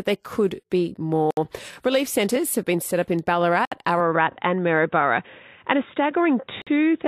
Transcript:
there could be more. Relief centres have been set up in Ballarat, Ararat, and Maryborough. And a staggering 2,000